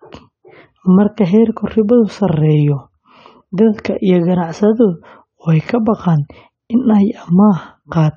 Marka heerka ribadu sareeyo, dadka iyo ganacsatadu way ka baqaan in ay amaah